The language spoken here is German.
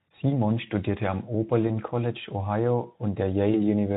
Simon studierte am Oberlin College, Ohio und der Yale University